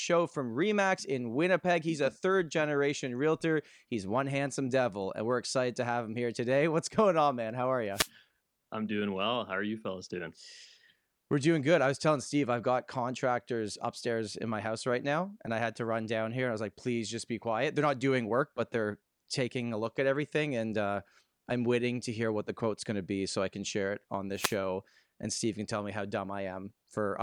show from Remax in Winnipeg. He's a third generation realtor. He's one handsome devil, and we're excited to have him here today. What's going on, man? How are you? I'm doing well. How are you, fellas, doing? We're doing good. I was telling Steve, I've got contractors upstairs in my house right now, and I had to run down here. I was like, please just be quiet. They're not doing work, but they're taking a look at everything. And uh, I'm waiting to hear what the quote's going to be so I can share it on this show and Steve can tell me how dumb I am for